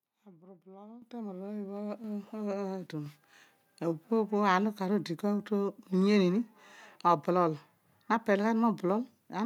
Abrublol ta emanrooy obho adon, opo bho pa dar olo oker ocldi kua ayen ini na pel ghani mobolol ana